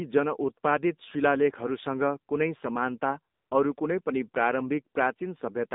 जन उत्पादित शिलालेखहरूसँग कुनै समानता अरू कुनै पनि प्रारम्भिक प्राचीन